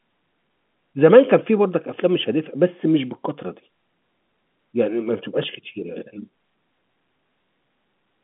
زمان كان في برضك افلام مش هادفه بس مش بالكتره دي يعني ما بتبقاش كتير يعني